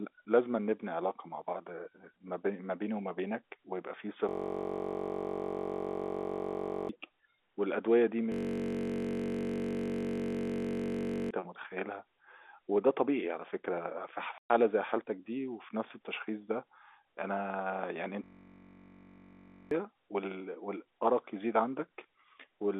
لازم نبني علاقة مع بعض ما بين ما بيني وما بينك ويبقى في ثقة اذيك والادوية دي مش انت متخيلها وده طبيعي على فكرة في ح- في حالة زي حالتك دي وفي نفس التشخيص ده انا يعني انت الادوية وال... والارق يزيد عندك